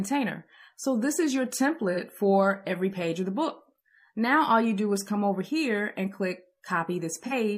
container. So this is your template for every page of the book. Now all you do is come over here and click copy this page,